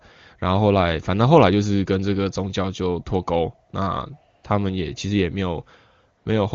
然后后来，反正后来就是跟这个宗教就脱钩。那他们也其实也没有，没有后